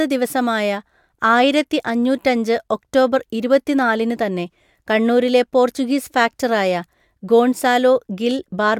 ദിവസമായ ആയിരത്തിഅഞ്ഞൂറ്റഞ്ച് ഒക്ടോബർ ഇരുപത്തിനാലിന് തന്നെ കണ്ണൂരിലെ പോർച്ചുഗീസ് ഫാക്ടറായ ഗോൺസാലോ ഗിൽ